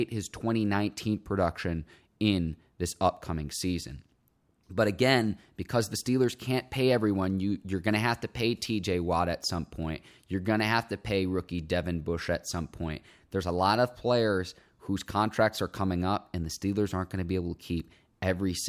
his 2019 production in this upcoming season. But again, because the Steelers can't pay everyone, you, you're going to have to pay TJ Watt at some point. You're going to have to pay rookie Devin Bush at some point. There's a lot of players whose contracts are coming up, and the Steelers aren't going to be able to keep every